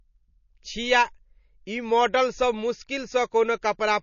छिया! ई मॉडलसभ मुश्किल स कोनो कपड़ा